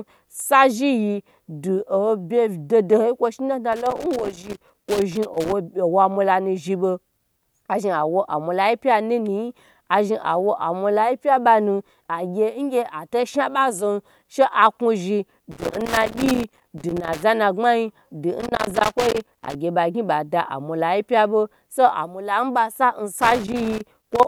banu oba bo dagbma